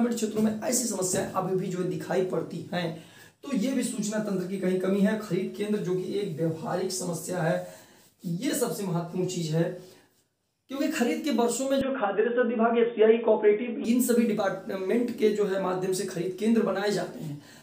क्षेत्रों में ऐसी समस्याएं अभी भी जो है दिखाई पड़ती हैं तो ये भी सूचना तंत्र की कहीं कमी है खरीद केंद्र जो कि एक व्यवहारिक समस्या है ये सबसे महत्वपूर्ण चीज है क्योंकि खरीद के वर्षों में जो खाद्य रसद विभाग एफ सी आई कोऑपरेटिव इन सभी डिपार्टमेंट के जो है माध्यम से खरीद केंद्र बनाए जाते हैं